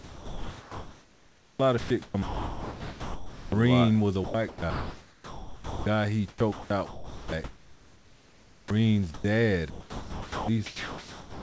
to be in prison. It's a lot of shit coming out about that. The the a Marine lot. was a white guy. Mm-hmm. The guy he choked out was black. The Marine's dad is a police officer,